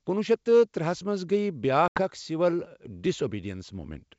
کُنوُہ شٮ۪تھ تہٕ ترٕٛہَس منٚز گٔیۍ بیٛاکھ اکھ سِول ڈِس اوبیڑِینٕس مومینٹ۔